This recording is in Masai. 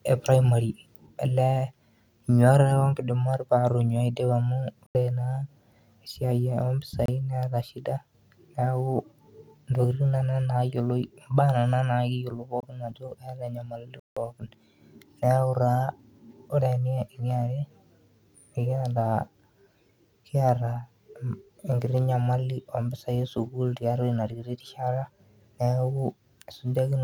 te primary olee nyuat ake onkidimat olee pee atonyuaa aidip aata shida neeku taa ore eniare, ekiata enkiti nyamali oo mpisai e sukuul tiatua ina kiti rishata neeku nabo